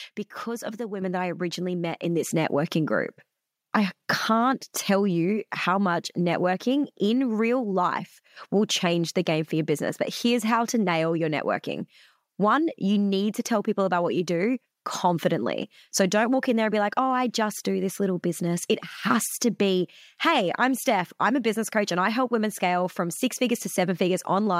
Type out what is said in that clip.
because of the women that I originally met in this networking group. I can't tell you how much networking in real life will change the game for your business, but here's how to nail your networking. One, you need to tell people about what you do confidently. So don't walk in there and be like, oh, I just do this little business. It has to be, hey, I'm Steph. I'm a business coach and I help women scale from six figures to seven figures online